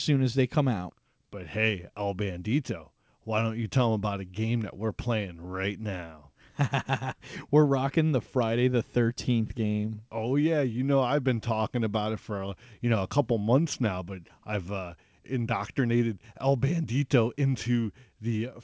soon as they come out. But hey, El Bandito, why don't you tell them about a game that we're playing right now? we're rocking the Friday the 13th game. Oh yeah, you know I've been talking about it for you know a couple months now, but I've uh, indoctrinated El Bandito into the